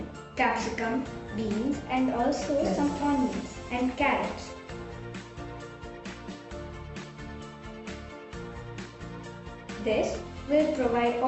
capsicum, beans and also some onions and carrots. This will provide